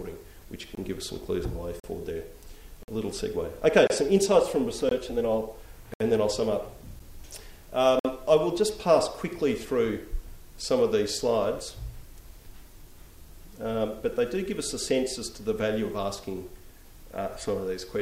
which can give us some clues on the way forward there. A little segue. Okay, some insights from research, and then I'll and then I'll sum up. Um, I will just pass quickly through some of these slides um, but they do give us a sense as to the value of asking uh, some of these